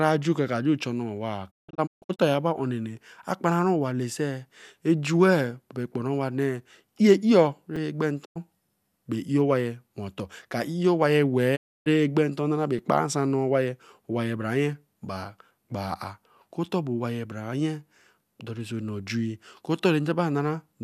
kra har ju ton owai, kra lama oku otor a kparanran out lage, ejuwech, eyeh eyeh bac eyeh awaye wento. Ka eyeh awaye wech, ra ghenton abora, akpuran nsan, nee owa, owaye bra yen bra ar. Oku oto bo viaye bra oyes do so